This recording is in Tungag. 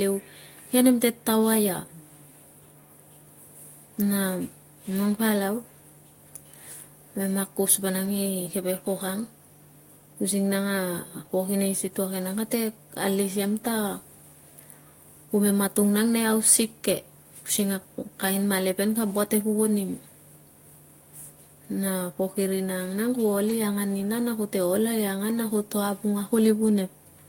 aliu ke nem te taua i na nang palau kemakus vanang i keve pok ang using pok i nei situa ke nang kate alis uata kume matung na nei house sick ke using akain mala pam kate but e pukun im na pork i rina angnang ku ol i angain ninana kute ol i langan na ku to avunga kuli vunep